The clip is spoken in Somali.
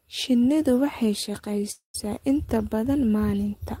Shinnidu waxay shaqeysaa inta badan maalinta.